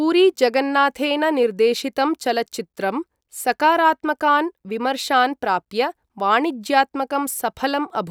पुरी जगन्नाथेन निर्देशितं चलच्चित्रं सकारात्मकान् विमर्शान् प्राप्य, वाणिज्यात्मकं सफलम्